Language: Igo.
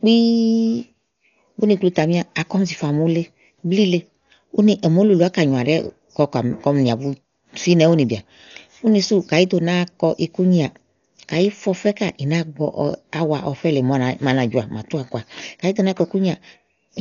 ̀kpiii, uniklu ta mea àkɔ ɔm zì fà mu ule bli le úni õ mòá lùlù ákà nyoà dɛ́ɛ́ ni kɔ ɔ̀m nìà bu fínɛ ówò nìbìà. úni súù kàyi ìí dó náa kɔ ikú ŋèàà ɔfɛ́tèe kàyi ìí fe ɔfɛ́ káò ì náa gbɔ áwa máa na jɔ̀à, à mà, tu à wa kɔà kàɖi ìí do nàáa kɔ ikunyèà,